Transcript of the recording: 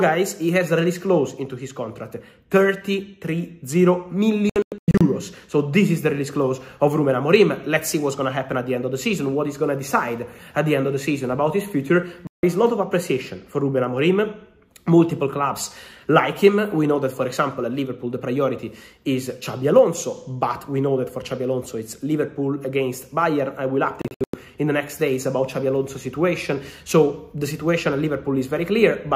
guys, he has the release clause into his contract, 33.0 million euros. So this is the release clause of Ruben Amorim. Let's see what's going to happen at the end of the season, what he's going to decide at the end of the season about his future. But there is a lot of appreciation for Ruben Amorim multiple clubs like him. We know that, for example, at Liverpool, the priority is Xabi Alonso, but we know that for Xabi Alonso, it's Liverpool against Bayern. I will update you in the next days about Xabi Alonso's situation. So the situation at Liverpool is very clear, but